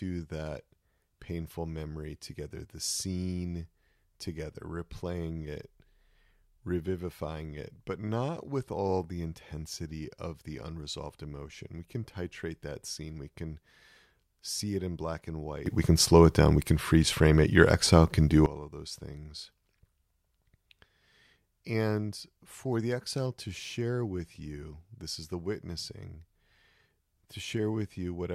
that painful memory together, the scene together, replaying it, revivifying it, but not with all the intensity of the unresolved emotion. We can titrate that scene. We can see it in black and white. We can slow it down. We can freeze frame it. Your exile can do all of those things. And for the exile to share with you, this is the witnessing, to share with you whatever